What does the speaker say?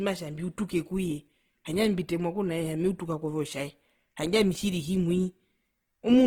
tjimatja mbiutuke kuye handje mbitemwa kunaye kutja meutuka otjae handje ami tjiri ami himwii omundu